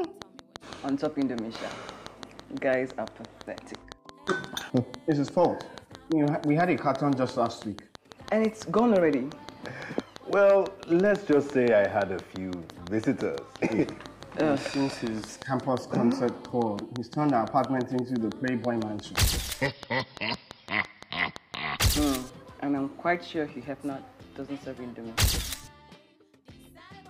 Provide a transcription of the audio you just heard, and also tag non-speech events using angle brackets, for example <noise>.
Mm. On top Indonesia, guys are pathetic. <laughs> it's his fault. You know, we had a carton just last week. And it's gone already. Well, let's just say I had a few visitors. uh, since his campus concert tour, he's turned our apartment into the Playboy Mansion. <laughs> and I'm quite sure Hugh not, doesn't serve Indomie.